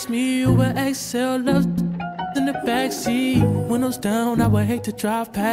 me. You would excel, love in the backseat. Windows down, I would hate to drive past.